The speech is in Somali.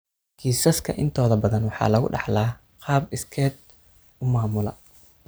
Kiisaska intooda badan waxaa lagu dhaxlaa qaab iskeed u maamula.